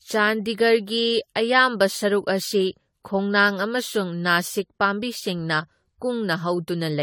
ꯆꯥꯟꯗꯤꯒꯔꯒꯤ ꯑꯌꯥꯝꯕ ꯁꯔꯨꯛ ꯑꯁꯤ ꯈꯣꯡꯅꯥꯡ ꯑꯃꯁꯨꯡ ꯅꯥꯁꯤꯛ ꯄꯥꯝꯕꯤꯁꯤꯡꯅ ꯀꯨꯡꯅ ꯍꯧꯗꯨꯅ